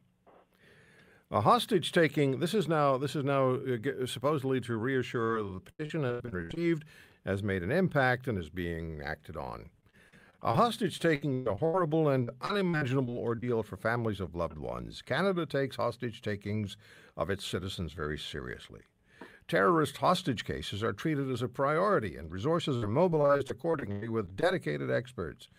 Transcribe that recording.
A hostage taking. This is now. This is now uh, supposedly to reassure the petition has been received, has made an impact, and is being acted on. A hostage taking is a horrible and unimaginable ordeal for families of loved ones. Canada takes hostage takings of its citizens very seriously. Terrorist hostage cases are treated as a priority, and resources are mobilized accordingly with dedicated experts.